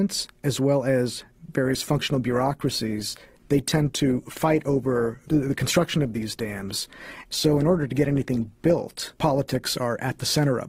as well as various functional bureaucracies they tend to fight over the, the construction of these dams. So, in order to get anything built, politics are at the center of